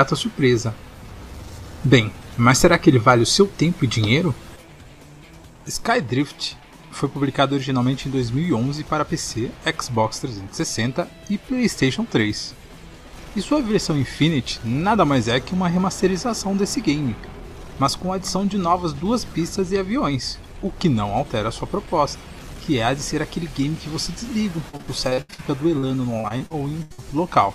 surpresa, Bem, mas será que ele vale o seu tempo e dinheiro? Skydrift foi publicado originalmente em 2011 para PC, Xbox 360 e PlayStation 3. E sua versão Infinite nada mais é que uma remasterização desse game, mas com a adição de novas duas pistas e aviões, o que não altera sua proposta, que é a de ser aquele game que você desliga um pouco o cérebro e fica duelando no online ou em um corpo local.